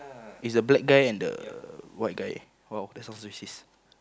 is a black guy and the white guy !wow! that sounds racist